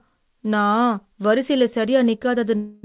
நான் வரிசையில சரியா நிக்காததுனால